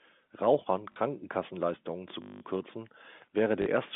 Rauchern Krankenkassenleistungen zu kürzen, wäre der erste